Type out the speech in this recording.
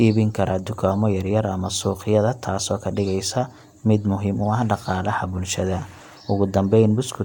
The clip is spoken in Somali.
iibin karaa dukaamo yaryar ama suuqyada, taasoo ka dhigeysa mid muhiim u ah dhaqaalaha bulshada. Ugu dambeyn, buskudka